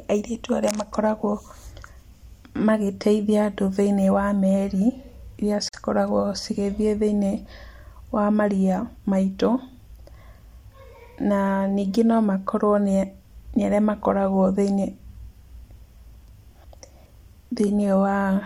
airĩtu arĩa makoragwo magĩteithia andũ thĩiniĩ wa meri iria cikoragwo cigĩthiĩ thĩiniĩ wa maria maitũ, na ningĩ no makorwo nĩ, nĩ arĩa makoragwo thĩiniĩ, thĩiniĩ wa